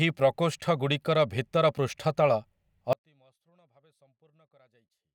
ପ୍ରକୋଷ୍ଠଗୁଡ଼ିକର ଭିତର ପୃଷ୍ଠତଳ